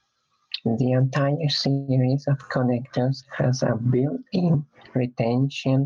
The entire series of connectors has a built-in retention